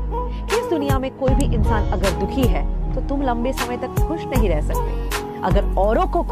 कि इस दुनिया में कोई भी इंसान अगर दुखी है तो तुम लंबे समय तक खुश नहीं रह सकते अगर औरों को